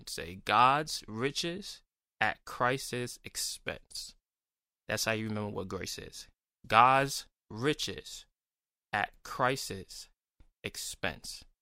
say God's riches at Christ's expense. That's how you remember what grace is. God's riches at Christ's expense.